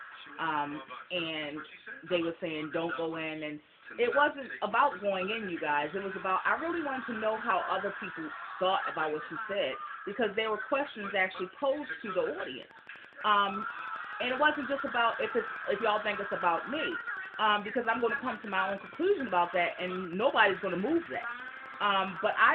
Um, and they were saying don't go in, and it wasn't about going in, you guys. It was about I really wanted to know how other people thought about what she said because there were questions actually posed to the audience. Um, and it wasn't just about if it's if y'all think it's about me um, because I'm going to come to my own conclusion about that, and nobody's going to move that. Um, but I